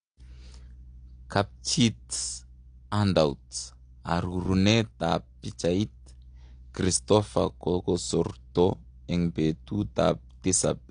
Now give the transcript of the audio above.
Kapchit handout ,arurunet ap pichait, Christopher kokosorto en petut ap tisap